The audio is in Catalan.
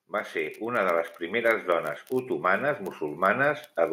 Va ser una de les primeres dones otomanes musulmanes